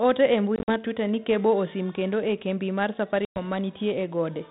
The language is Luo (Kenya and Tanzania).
ote e mbui mar twita ni kebo osim kendo e kembi mar safarikom manitie e gode